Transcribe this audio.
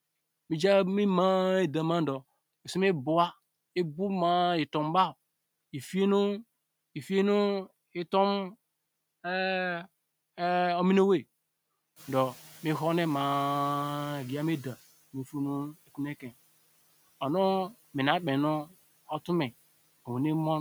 yan ma- a eda madu mibowa ma- a utom ominoyi do mi hone ma- a midian mu eda mu to mu ekon ekein onu minaka kpei utume owene nun